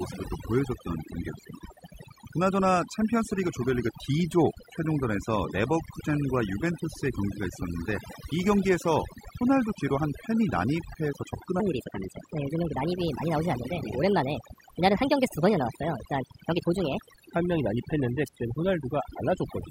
모습을 또 보여줬던 경기였습니다. 그나저나 챔피언스리그 조별리그 D조 최종전에서 레버쿠젠과 유벤투스의 경기가 있었는데 이 경기에서 호날두 뒤로 한 팬이 난입해서 접근한 일이 있었다면서요? 네, 요즘은 그 난입이 많이 나오진 않는데 예. 오랜만에 이날은 한 경기에서 두 번이나 나왔어요. 일단 경기 도중에 한 명이 난입했는데 그때는 호날두가 안아줬거든요.